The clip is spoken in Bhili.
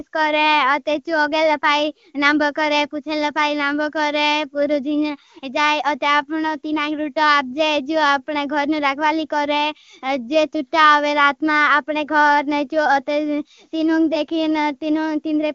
करे। अते चू अगेल लपाई नामब करे, पुछेल लपाई नामब करे, पुरुजीन जाई। अते आपनो ती नांग रूटो आपजे, चू अपने घरने राखवाली करे। जे चुट्टा आवे रातमा, अपने घरने चू अते ती न तावाली करे। आपनो ती नांग रूटो आपजे औपनो ती प्रस्टे करे।